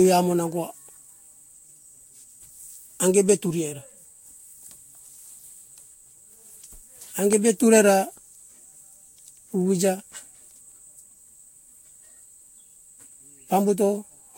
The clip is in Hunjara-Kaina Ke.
amo nango ange be tureo ra ange be ture ra vuvi ja pambuto